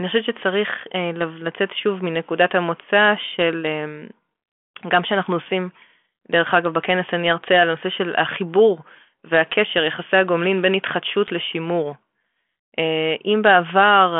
אני חושבת שצריך אה, לצאת שוב מנקודת המוצא של, אה, גם שאנחנו עושים, דרך אגב, בכנס אני ארצה על הנושא של החיבור והקשר, יחסי הגומלין בין התחדשות לשימור. אה, אם בעבר...